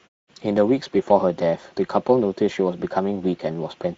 in the weeks before her death the couple noticed she was becoming weak and was panting